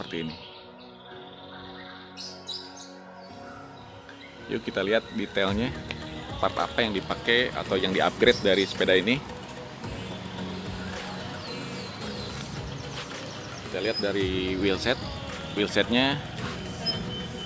seperti ini Yuk kita lihat detailnya part apa yang dipakai atau yang diupgrade dari sepeda ini. Kita lihat dari wheelset. Wheelsetnya